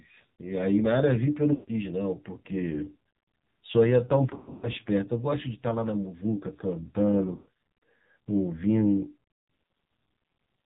E aí, a área VIP eu não quis, não, porque só ia estar um pouco mais perto. Eu gosto de estar lá na muvuca, cantando, ouvindo.